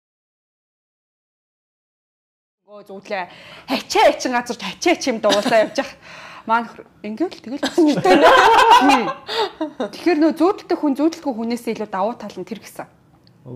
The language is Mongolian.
бид нар чинь би чим шүн мөнжөнгөө зүудэл шүнжөнгөө зүудлээ. Хачаа ичин газар хачаа чим дуусаа явж явах. Маань ингээл тэгэл өсчтэй. Тэгэхээр нөө зүүдэлтэй хүн зүүдэлгүй хүнээсээ илүү давуу тал нь тэр гэсэн. Өө